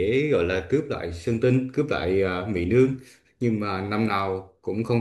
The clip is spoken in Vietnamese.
để gọi là cướp lại Sơn Tinh, cướp lại à, Mỹ Nương. Nhưng mà năm nào cũng không